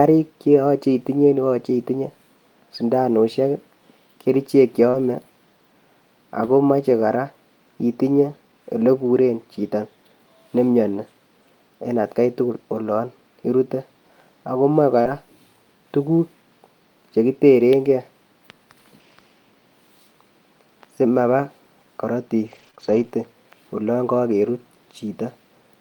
karik cheyoche itinye en yu koyoche itinye sindanusiek, kerichek cheyome, akomoche kora itinye oleburen chito nemiani en atkai tugul olon irute, ako moe kora tukuk chekiterengesimapaa korotik soiti olon kokerut chito